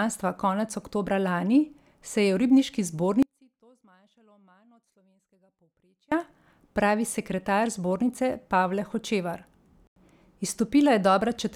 članstva konec oktobra lani se je v ribniški zbornici pravi sekretar zbornice Pavle Hočevar: 'Izstopila je dobra